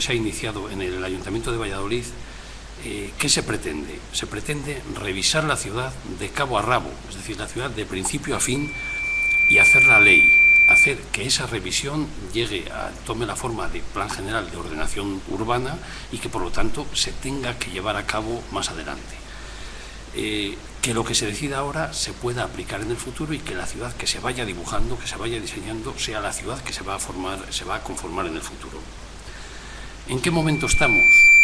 se ha iniciado en el Ayuntamiento de Valladolid, eh, ¿qué se pretende? Se pretende revisar la ciudad de cabo a rabo, es decir, la ciudad de principio a fin y hacer la ley, hacer que esa revisión llegue a, tome la forma de plan general de ordenación urbana y que por lo tanto se tenga que llevar a cabo más adelante. Eh, que lo que se decida ahora se pueda aplicar en el futuro y que la ciudad que se vaya dibujando, que se vaya diseñando, sea la ciudad que se va a formar, se va a conformar en el futuro. ¿En qué momento estamos?